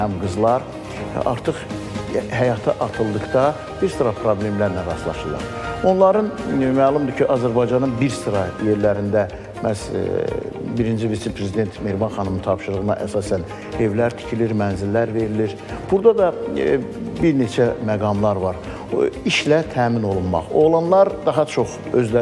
həm qızlar e, artıq həyata atıldıqda bir sıra problemlərlə rastlaşırlar. Onların e, məlumdur ki, Azərbaycanın bir sıra yerlərində məhz birinci vitse-prezident Mirvan xanımın tapşırığına əsasən evlər tikilir, mənzillər verilir. Burada da bir neçə məqamlar var işlə təmin olunmaq. Oğlanlar daha çox özlərinə